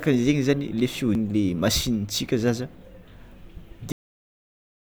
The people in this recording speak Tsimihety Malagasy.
zegny le fiodinananle machintsika za za de